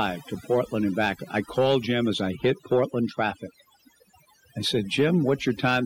drive to Portland and back, I called Jim as I hit Portland traffic. I said, Jim, what's your time